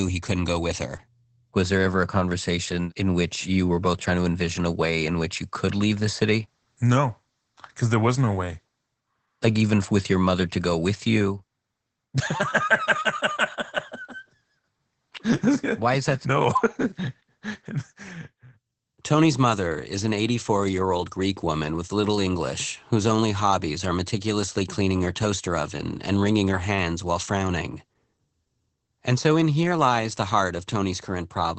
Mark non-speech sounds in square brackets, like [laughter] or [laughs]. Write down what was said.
he couldn't go with her. Was there ever a conversation in which you were both trying to envision a way in which you could leave the city? No, because there was no way. Like, even with your mother to go with you? [laughs] Why is that? No. [laughs] Tony's mother is an 84 year old Greek woman with little English, whose only hobbies are meticulously cleaning her toaster oven and wringing her hands while frowning. And so, in here lies the heart of Tony's current problem.